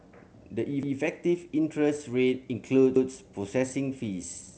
the effective interest rate includes processing fees